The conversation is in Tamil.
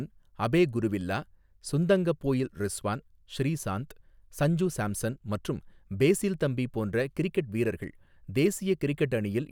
அபே குருவில்லா, சுந்தங்கபோயில் ரிஸ்வான், ஸ்ரீசாந்த், ஸஞ்சு ஸாம்சன் மற்றும் பேஸில் தம்பி போன்ற கிரிக்கெட் வீரர்கள் தேசிய கிரிக்கெட் அணியில்